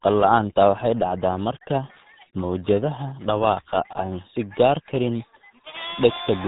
maqal la'aanta waxay dhacdaa marka mowjadaha dhawaaqa aysan gaari karin dhegta